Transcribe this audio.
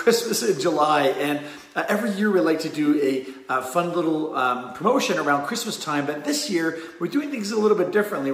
Christmas in July and uh, every year we like to do a fun little um, promotion around Christmas time, but this year we're doing things a little bit differently.